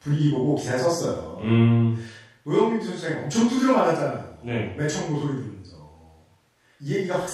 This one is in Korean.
분위기 보고 기사를 썼어요. 음. 노영민 비서실장이 엄청 두드려 맞았잖아요. 네. 매청노 소리 들으면서. 이 얘기가 확산될